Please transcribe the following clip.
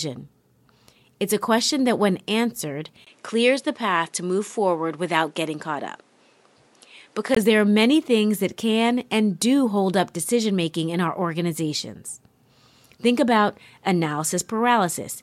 It's a question that, when answered, clears the path to move forward without getting caught up. Because there are many things that can and do hold up decision making in our organizations. Think about analysis paralysis,